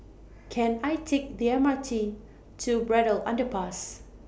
Can I Take The M R T to Braddell Underpass